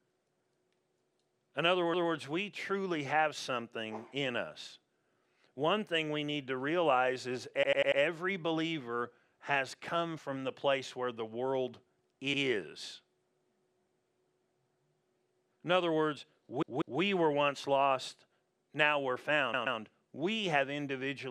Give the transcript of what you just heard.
In other words, we truly have something in us one thing we need to realize is every believer has come from the place where the world is. In other words, we were once lost, now we're found. We have individually